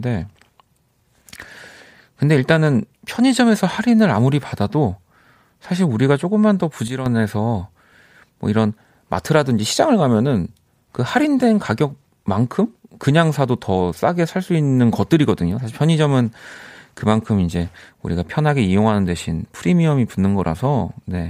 근데 일단은 편의점에서 할인을 아무리 받아도 사실 우리가 조금만 더 부지런해서 뭐 이런 마트라든지 시장을 가면은 그 할인된 가격만큼 그냥 사도 더 싸게 살 수 있는 것들이거든요. 사실 편의점은 그만큼 이제 우리가 편하게 이용하는 대신 프리미엄이 붙는 거라서 네